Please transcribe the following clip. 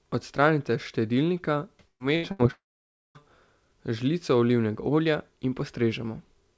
Odstranite s štedilnika, vmešamo žlico olivnega olja in postrežemo.